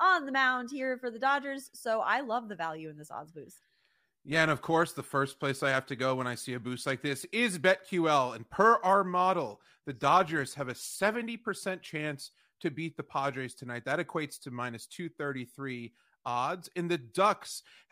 on the mound here for the Dodgers. So I love the value in this odds boost. Yeah, and of course, the first place I have to go when I see a boost like this is BetQL. And per our model, the Dodgers have a 70% chance to beat the Padres tonight. That equates to minus 233 odds. And the Ducks